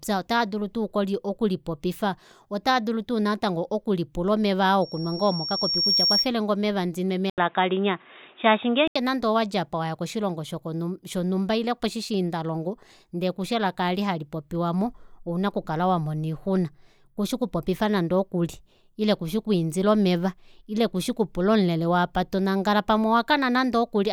otaadulu tuu okulipopifa otaadulu tuu okulipula omeva ngoo aa okunwa omokakopi kutya kwafelenge omeva ndimwe melaka linya shaashi ngenge owadi aapa waya koshilongo shonhumba ile poshiindalongo ndee kushi elaka eli halipopiwamo ouna okukala wamona oixuna kushi kupopifa nande ookuli ile kushi kwiindila omeva ile kushi kupula omulele waapa tonangala pamwe owakana nande okuli